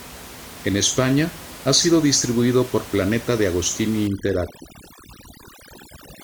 En España, ha sido distribuido por Planeta DeAgostini Interactive.